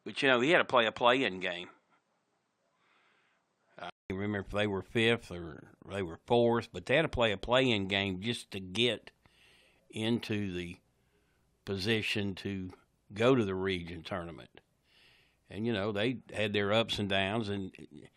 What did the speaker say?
but you know, he had to play a play-in game. I can't remember if they were fifth or they were fourth, but they had to play a play-in game just to get into the position to go to the region tournament. And you know, they had their ups and downs, and